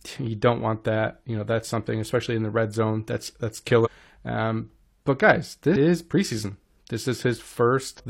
you don't want that. You know that's something, especially in the red zone. That's that's killer. Um, but guys, this is preseason. This is his first